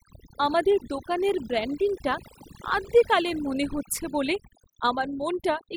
আমাদের দোকানের ব্র্যাণ্ডিংটা আদ্যিকালের মনে হচ্ছে বলে আমার মনটা